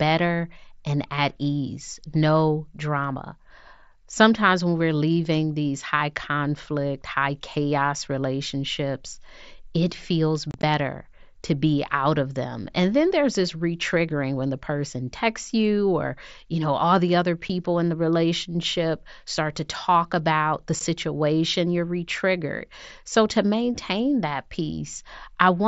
better and at ease, no drama. Sometimes when we're leaving these high conflict, high chaos relationships, it feels better to be out of them. And then there's this retriggering when the person texts you or, you know, all the other people in the relationship start to talk about the situation, you're retriggered. So to maintain that peace, I